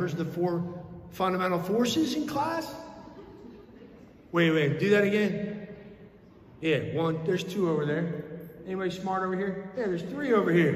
the four fundamental forces in class? Wait, wait, do that again. Yeah, one, there's two over there. Anybody smart over here? Yeah, there's three over